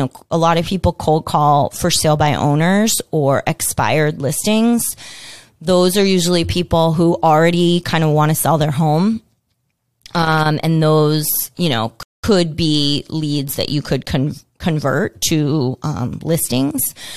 know, a lot of people cold call for sale by owners or expired listings. Those are usually people who already kind of want to sell their home um, and those, you know, could be leads that you could con- convert to um, listings.